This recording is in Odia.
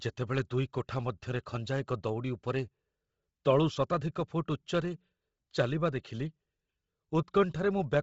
ଯେତେବେଳେ ଦୁଇ କୋଠା ମଧ୍ୟରେ ଖଞ୍ଜା ଏକ ଦଉଡ଼ି ଉପରେ, ତଳୁ ଶତାଧିକ ଫୁଟ ଉଚ୍ଚରେ, ଚାଲିବା ଦେଖିଲି, ଉତ୍କଣ୍ଠାରେ ମୁଁ